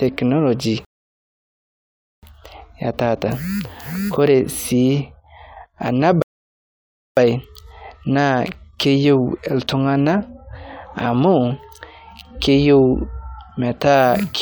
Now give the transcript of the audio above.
teknoloji etata, Kore sii ana bae naa keyeu ltungana amu keyeu metaa